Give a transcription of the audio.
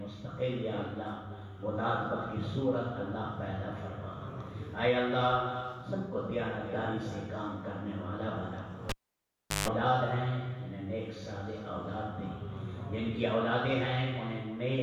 مستقل یا اللہ وہ کی صورت اللہ پیدا فرما اے اللہ سب کو دیانا داری سے کام کرنے والا بنا اولاد ہیں انہیں نیک سادے اولاد دیں جن کی اولادیں ہیں انہیں